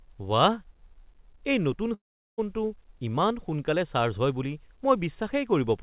ৱাহ, এই নতুন স্মাৰ্টফোনটো ইমান সোনকালে চাৰ্জ হয় বুলি মই বিশ্বাসেই কৰিব